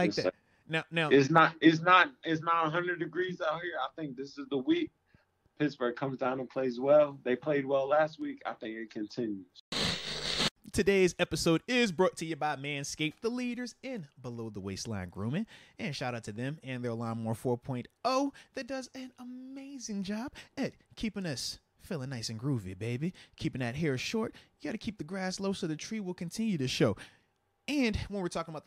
yes, that. Sir. Now now it's not it's not it's not hundred degrees out here. I think this is the week. Pittsburgh comes down and plays well. They played well last week. I think it continues. Today's episode is brought to you by Manscaped, the leaders in below the waistline grooming. And shout out to them and their Lawnmower 4.0 that does an amazing job at keeping us Feeling nice and groovy, baby. Keeping that hair short. You got to keep the grass low so the tree will continue to show. And when we're talking about the